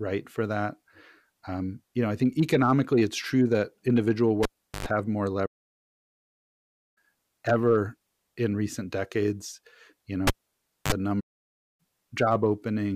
right for that. Um, you know, I think economically, it's true that individual have more leverage ever in recent decades. You know, the number job openings